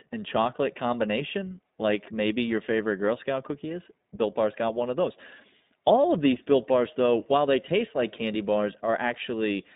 and chocolate combination, like maybe your favorite Girl Scout cookie is? Built Bar's got one of those. All of these Built Bars, though, while they taste like candy bars, are actually